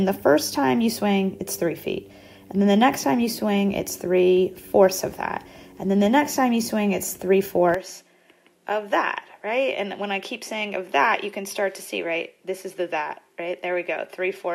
the first time you swing, it's three feet. And then the next time you swing, it's three fourths of that. And then the next time you swing, it's three fourths of that, right? And when I keep saying of that, you can start to see, right? This is the that, right? There we go. Three